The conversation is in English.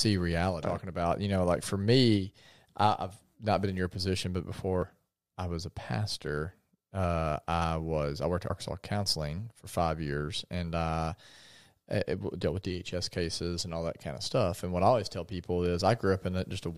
see reality right. talking about. You know, like for me, I, have not been in your position, but before I was a pastor, uh, I was I worked at Arkansas Counseling for five years, and uh, it dealt with DHS cases and all that kind of stuff. And what I always tell people is, I grew up in just a